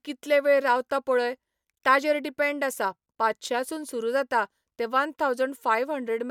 कितलें वेळ रावता पळय, ताजेर डिपँड आसा पांचशासून सुरू जाता तें वन थावजंड फाय हंड्रेड